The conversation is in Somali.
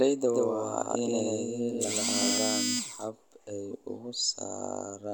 waa inay lahaadaan habab ay uga saaraan